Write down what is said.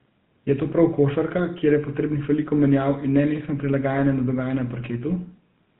Je to prav košarka, kjer je potrebnih veliko menjav in nenehno prilagajanje na dogajanje na parketu?